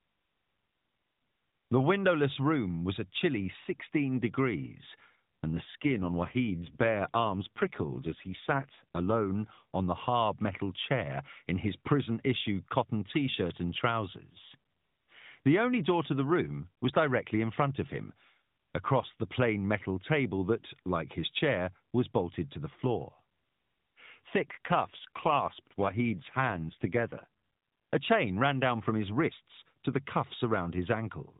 The windowless room was a chilly 16 degrees, and the skin on Wahid's bare arms prickled as he sat, alone, on the hard metal chair in his prison issue cotton t shirt and trousers. The only door to the room was directly in front of him, across the plain metal table that, like his chair, was bolted to the floor. Thick cuffs clasped Wahid's hands together. A chain ran down from his wrists to the cuffs around his ankles.